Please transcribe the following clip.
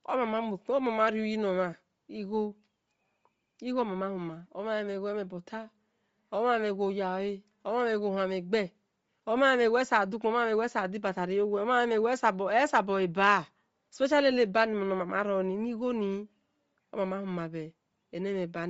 omamariuyi nomhan igho omaana huma omhun imhangho oya gbe omhani mhegho esabolaba enighoni oma ma huma bhi emhe